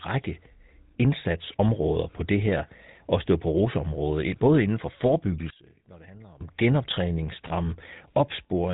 række indsatsområder på det her osteoporoseområde, både inden for forebyggelse, når det handler om genoptræning, stram, opsporingen